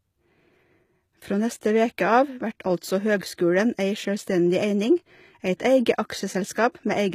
Frå neste veke av vert altså høgskulen ei sjølvstendig eining, eit eige aksjeselskap med eige